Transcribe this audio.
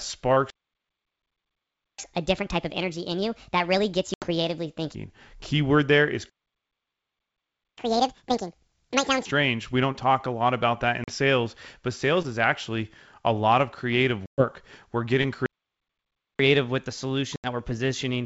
sparks a different type of energy in you that really gets creatively thinking. Keyword there is creative thinking. might sound strange. We don't talk a lot about that in sales, but sales is actually a lot of creative work. We're getting creative with the solution that we're positioning